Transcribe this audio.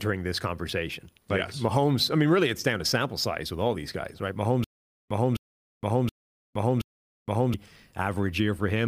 entering this conversation. Like yes. Mahomes, I mean, really, it's down to sample size with all these guys, right? Mahomes average year for him,